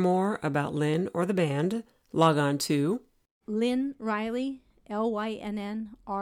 more about Lynn or the band, log on to Lynn Riley, L Y N N R